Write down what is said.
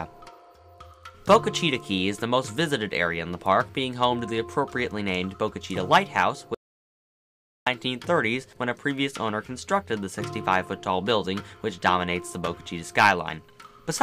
Boca Chita Key is the most visited area in the park, being home to the appropriately named Boca Chita Lighthouse, which 1930s when a previous owner constructed the 65-foot tall building which dominates the Boca Chita skyline.